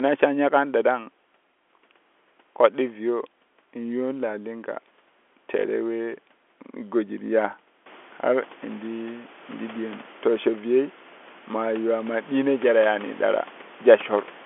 shanye kan ɗaɗang koɗɗi viyo in yuun lalinga teere wee mu goji ti ya har in ti in ti ɗiyon to she viyoi maa yuwa man diino jwal ta yaani ɗara jwal shor